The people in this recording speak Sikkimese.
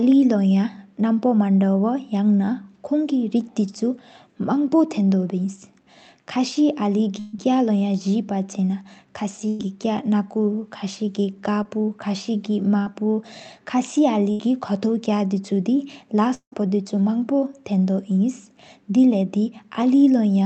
ཨ་ལི་ལོ་ཡ་ནམ་པོ། མན་ད་བོ་ཡ་ན ཀོང་གི་རིག་དུག་མང་པོ། ཐེན་དོ་བལྐ་སི་ ཨ་ལི་གི་སྐྱ་ལོ་ཡ་གཟེར་པ་ཆེ་ན། ཁ་སི་ཨ་ལི་གི་དཀར་པོ་ནག་པོ་ཁ་སི་ཨ་ལི་གི། ཁོཐོའོ་གི་ཀལ་ལག་སོ་པོ་དུག་མང་པོ། ཐེན་དོ་ཨིན་དེ་ལ་རྡི་ཡ་ཁ་སི་ཨ་ལི་གིསྤུ་ཐུག་རི་ཐ།